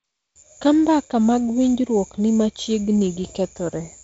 Ka mbaka mag winjruok ni machiegni gi kethore,